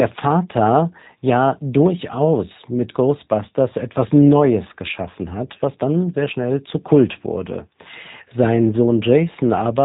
der Vater ja durchaus mit Ghostbusters etwas Neues geschaffen hat, was dann sehr schnell zu Kult wurde. Sein Sohn Jason aber,